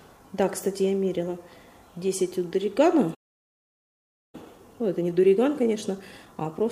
Да, кстати, я мерила 10 у дуригана. Ну, это не дуриган, конечно, а